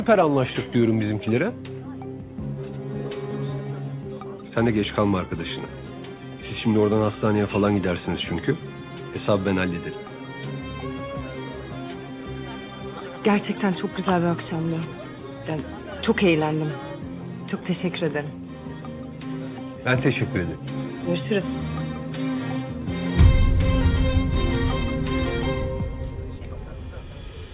süper anlaştık diyorum bizimkilere. Sen de geç kalma arkadaşına. Siz şimdi oradan hastaneye falan gidersiniz çünkü. Hesabı ben hallederim. Gerçekten çok güzel bir akşamdı. Yani çok eğlendim. Çok teşekkür ederim. Ben teşekkür ederim. Görüşürüz.